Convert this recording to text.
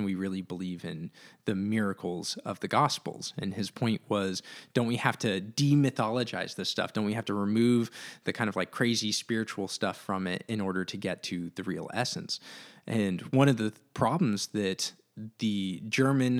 we really believe in the miracles of the Gospels? And his point was don't we have to demythologize this stuff? Don't we have to remove the kind of like crazy spiritual stuff from it in order to get to the real essence? And one of the problems that the German